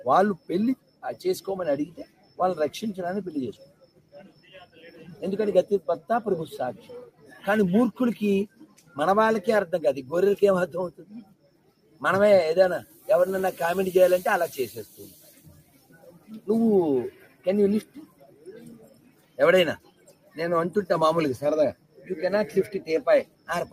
వాళ్ళు పెళ్ళి చేసుకోమని అడిగితే వాళ్ళని రక్షించడానికి పెళ్లి చేసుకుంటాం ఎందుకంటే గతి భర్త ప్రభు సాక్షి కానీ మూర్ఖులకి మన వాళ్ళకే అర్థం కాదు గొర్రెలకి ఏం అర్థం అవుతుంది మనమే ఏదైనా ఎవరినైనా కామెంట్ చేయాలంటే అలా చేసేస్తూ ఉంటాం నువ్వు కెన్ యూ లిఫ్ట్ ఎవడైనా నేను అంటుంటా మామూలుగా సరదాగా you cannot lift teapoy are